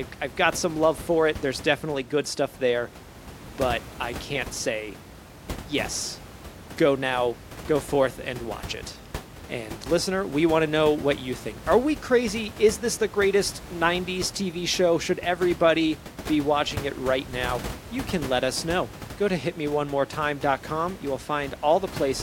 I've got some love for it. There's definitely good stuff there, but I can't say, yes, go now, go forth and watch it. And listener, we want to know what you think. Are we crazy? Is this the greatest 90s TV show? Should everybody be watching it right now? You can let us know. Go to hitmeonemoretime.com. You will find all the places